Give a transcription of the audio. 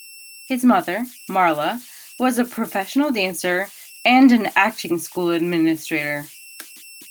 His mother, Marla, was a professional dancer and an acting school administrator.